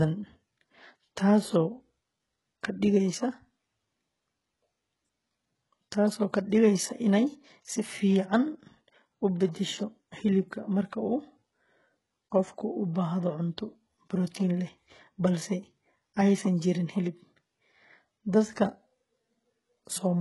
badan, taasoo ka dhigaysa inay si fiican u beddesho hilibka marka uu qofku u baahdo cunto borotiin leh balse aysan jirin hilib. Dadka